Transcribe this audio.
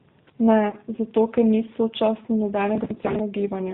Ne, zato ker ni sočasno nobenega socialnega gibanja.